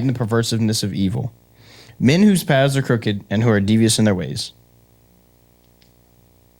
in the perversiveness of evil, men whose paths are crooked and who are devious in their ways.